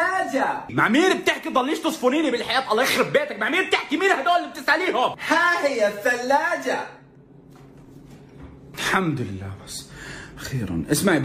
مع مين بتحكي ضليش تصفنيني بالحياة الله يخرب بيتك مع مين بتحكي مين هدول اللي بتسأليهم؟ ها هي الثلاجة الحمد لله بس خير اسمعي